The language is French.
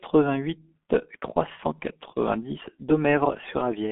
quatre-vingt-huit, trois cent quatre-vingt-dix Domèvre-sur-Avière